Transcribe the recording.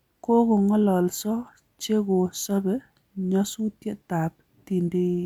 Kogong'alalso che ko sabee nyasutiet ab